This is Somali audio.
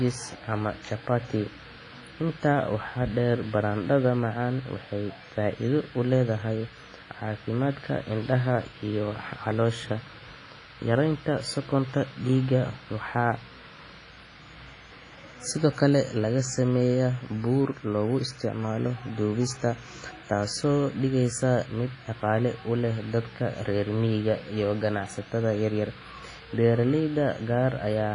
waxee faida uledhaya indaha, beera leyda qar aya